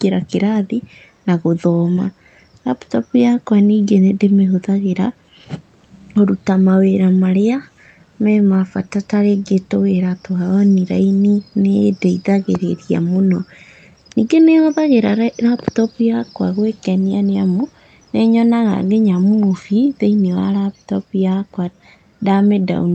kĩrathi na guthoma. Laptop yakwa nyingĩ nĩ ndĩmĩhũthagĩra kũruta mawĩra marĩa memabata tarĩngĩ tũwĩra twa online nĩ ĩndeithagĩrĩria mũno nyingĩ nihũthagĩra laptop yakwa gũĩkenia nĩ amu nĩ nyonaga nginya movie thiinĩ wa laptop yakwa ndamĩ